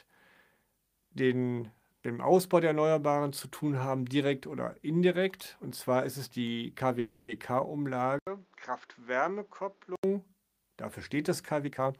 den, dem Ausbau der Erneuerbaren zu tun haben, direkt oder indirekt. Und zwar ist es die KWK-Umlage, Kraft-Wärme-Kopplung, dafür steht das KWK,